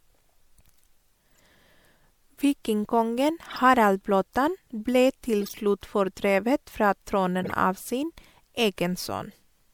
Vikingkongen Harald Blåtann ble til slutt fordrevet fra tronen av sin egen sønn.